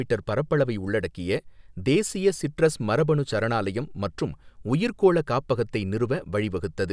பரப்பளவை உள்ளடக்கிய தேசிய சிட்ரஸ் மரபணு சரணாலயம் மற்றும் உயிர்க்கோள காப்பகத்தை நிறுவ வழிவகுத்தது.